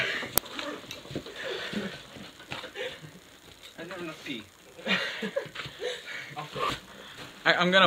having a pee. I, am gonna